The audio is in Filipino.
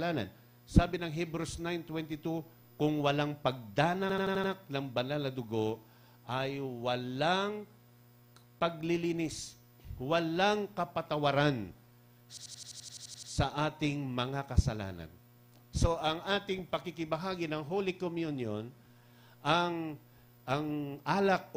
kasalanan. Sabi ng Hebrews 9.22, kung walang pagdanak ng banal na dugo, ay walang paglilinis, walang kapatawaran sa ating mga kasalanan. So ang ating pakikibahagi ng Holy Communion, ang ang alak